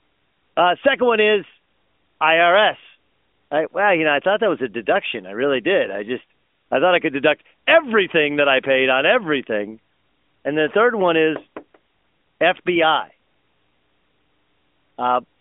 Uh, second one is IRS. Right? Well, you know, I thought that was a deduction. I really did. I just I thought I could deduct everything that I paid on everything. And the third one is FBI. Uh,